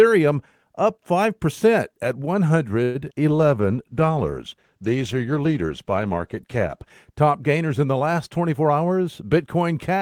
Ethereum up 5% at $111. These are your leaders by market cap. Top gainers in the last 24 hours Bitcoin